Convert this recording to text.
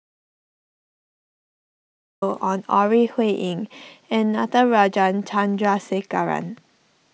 on Ore Huiying and Natarajan Chandrasekaran